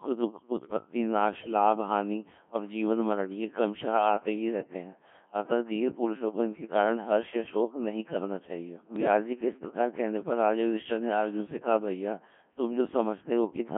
दुख उत्पत्ति नाश लाभ हानि और जीवन मरण ये क्रमशः आते ही रहते हैं अतः धीर पुरुषों को इनके कारण हर्ष या शोक नहीं करना चाहिए व्यास जी के इस प्रकार कहने पर आज युधिष्ठर ने अर्जुन से कहा भैया तुम जो समझते हो कि धन